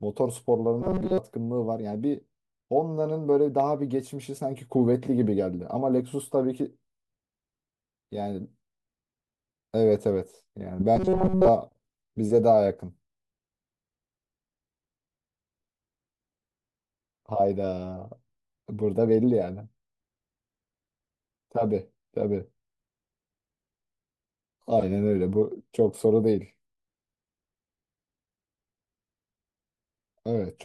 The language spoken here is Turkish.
motor sporlarına da bir yatkınlığı var. Yani bir Honda'nın böyle daha bir geçmişi sanki kuvvetli gibi geldi. Ama Lexus tabii ki yani evet evet. Yani bence Honda bize daha yakın. Hayda. Burada belli yani. Tabii tabii. Aynen öyle. Bu çok soru değil. Evet